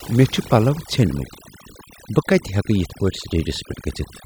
مےٚ چھ پلو ژھیٚنۍمٕتۍ۔ بہٕ کتہ ہیکہٕ یتھ پٲٹھۍ سٹیجس پیٹھ گٔژھتھ۔